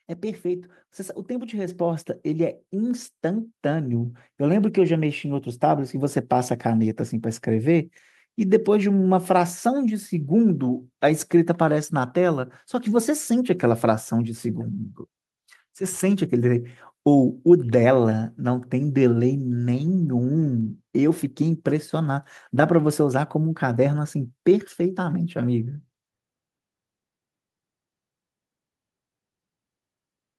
É perfeito. Você sa- O tempo de resposta, ele é instantâneo. Eu lembro que eu já mexi em outros tablets que você passa a caneta assim para escrever e depois de uma fração de segundo a escrita aparece na tela, só que você sente aquela fração de segundo. Você sente aquele delay. Ou o dela não tem delay nenhum. Eu fiquei impressionado. Dá para você usar como um caderno assim perfeitamente, amiga.